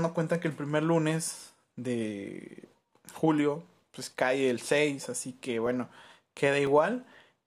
dando cuenta que el primer lunes de julio, pues cae el 6, así que bueno, queda igual.